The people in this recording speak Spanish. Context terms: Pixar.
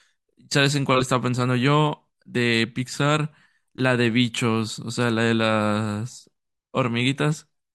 ¿Sabes en cuál estaba pensando yo? De Pixar, la de bichos, o sea, la de las hormiguitas.